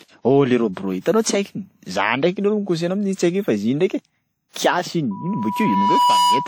Oh leroa bro hitanao tsaiky iny! Za ndraiky leroa mi-conseil anao amin'i tsaiky iny fa ziny ndraiky e kiasy iny. Iny bakeo iz- nareo mifanentana,